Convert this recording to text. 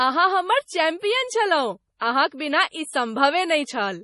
अहाँ हमर चैंपियन छलहुँ! अहाँक बिना ई सम्भवे नहि छल।